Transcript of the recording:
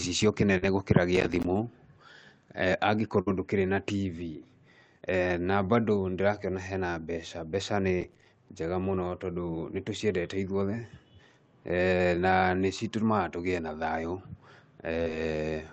gĩcicio kinene gũkĩra kĩa thimũ, anĩkorwo ndũkĩrĩ na TV. Na bandũ nĩndĩrakĩona hena mbeca. Mbeca nĩ njega mũno tondũ nĩ tũciendete ithuothe na nĩcitũmaga tũgĩe na thayũ